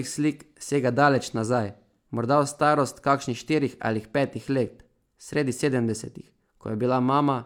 slik sega daleč nazaj, morda v starost kakšnih štirih ali petih let, sredi sedemdesetih, ko je bila mama